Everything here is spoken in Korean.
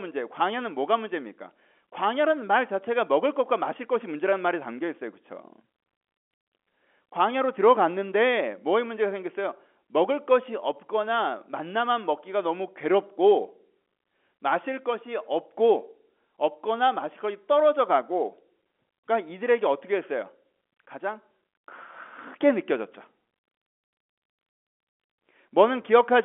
문제예요? 광야는 뭐가 문제입니까? 광야라는 말 자체가 먹을 것과 마실 것이 문제라는 말이 담겨 있어요. 그렇죠? 광야로 들어갔는데 뭐의 문제가 생겼어요? 먹을 것이 없거나 만나만 먹기가 너무 괴롭고 마실 것이 없고 없거나 마실 것이 떨어져 가고 그러니까 이들에게 어떻게 했어요? 가장 크게 느껴졌죠. 뭐는 기억하지